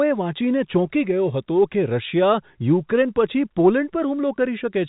એ વાંચીને ચોંકી ગયો હતો કે રશિયા યુક્રેન પછી પોલેન્ડ પર હુમલો કરી શકે